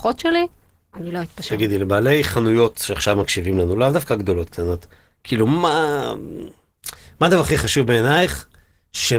שלי, אני לא אתפשר. תגידי, לבעלי חנויות שעכשיו מקשיבים לנו, לאו דווקא גדולות, קטנות, כאילו, מה, מה הדבר הכי חשוב בעינייך שהם